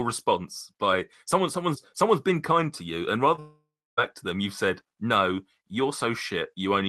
response by someone someone's someone's been kind to you, and rather back to them, you've said no. You're so shit. You only